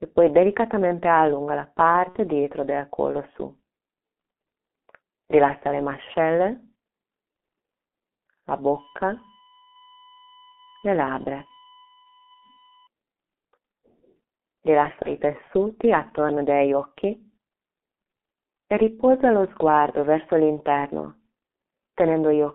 e poi delicatamente allunga la parte dietro del collo su. Rilassa le mascelle, la bocca, le labbra. Rilassa i tessuti attorno degli occhi e riposa lo sguardo verso l'interno, tenendo gli